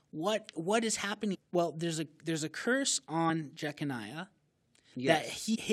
What what is happening well, there's a there's a curse on Jeconiah yes. that he